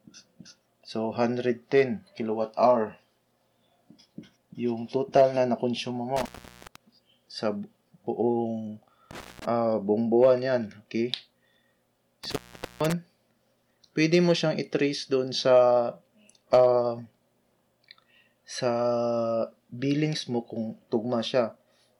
So, 110 kilowatt hour. Yung total na na-consume mo sa buong uh, buong buwan yan. Okay? pwede mo siyang i-trace doon sa uh, sa billings mo kung tugma siya.